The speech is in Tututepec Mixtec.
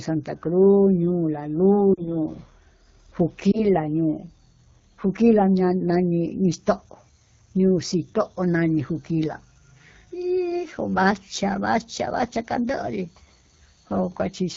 santa cruz uñuu lañuu ñuu, juquila ñuu juquila ñani nixtó yuu xii tó nani juquila hijo vachá vachá kanndoyii yuu kuachixama